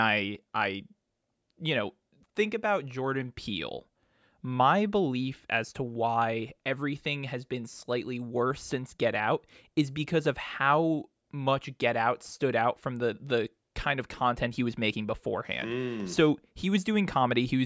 I I, you know, think about Jordan Peele my belief as to why everything has been slightly worse since Get Out is because of how much Get Out stood out from the the kind of content he was making beforehand. Mm. So he was doing comedy, he was